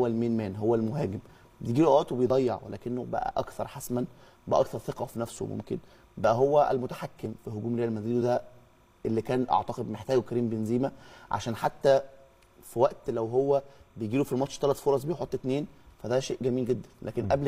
المين مان هو المهاجم بيجي له اوقات وبيضيع ولكنه بقى اكثر حسما بقى اكثر ثقه في نفسه ممكن بقى هو المتحكم في هجوم ريال مدريد وده اللي كان اعتقد محتاجه كريم بنزيما عشان حتى في وقت لو هو بيجي له في الماتش ثلاث فرص بيحط اثنين فده شيء جميل جدا لكن قبل